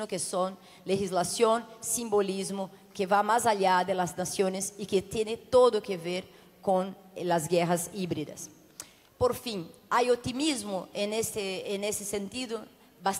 que são legislação, simbolismo que vai mais allá de las naciones e que tem todo que ver com as guerras híbridas. Por fim, há otimismo en esse sentido,